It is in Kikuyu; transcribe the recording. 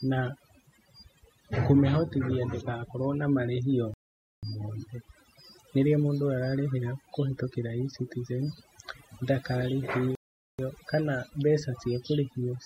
na kũmĩhotithia ndĩgakorwo na marĩhi o mothe. Rĩrĩa mũndũ ararĩhĩra kũhĩtũkĩra E-citizen, ndakarĩhio kana mbeca cia kũrĩhio